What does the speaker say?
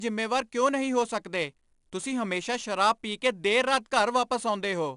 ਜ਼ਿੰਮੇਵਾਰ ਕਿਉਂ ਨਹੀਂ ਹੋ ਸਕਦੇ? ਤੁਸੀਂ ਹਮੇਸ਼ਾ ਸ਼ਰਾਬ ਪੀ ਕੇ ਦੇਰ ਰਾਤ ਘਰ ਵਾਪਸ ਆਉਂਦੇ ਹੋ।